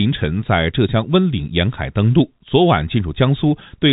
凌晨在浙江温岭沿海登陆，昨晚进入江苏，对